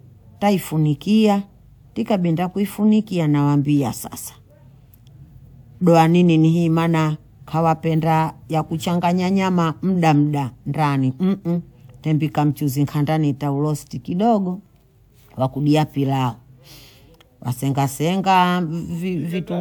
taifunikia, tikabinda kuifunikia nawambia sasa, doha nini ni hii maana kawapenda ya kuchanganya nyama muda muda ndani, tempika mchuzi nkandani ntaurosti kidogo wa kudia pilau, wasenga senga vi- vitungu